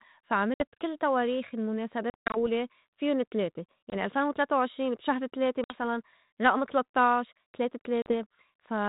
فا عملت كل تواريخ المُناسبات تعولي فيُّن تلاته، يعني ألفين وتلاته وعشرين بشهر تلاته مسلاً رئم تلت طّاعش تلاته تلاته. فا